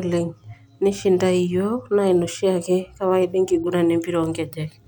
oleng, Nishindae yiok naa ina oshiake kawaida enkiguran empira onkejek.